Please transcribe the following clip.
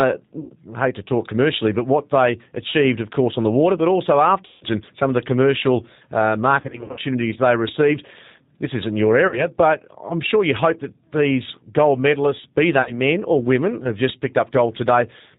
they I hate to talk commercially, but what they achieved, of course, on the water, but also afterwards, and some of the commercial uh, marketing opportunities they received. This isn't your area, but I'm sure you hope that these gold medalists, be they men or women, who've just picked up gold today,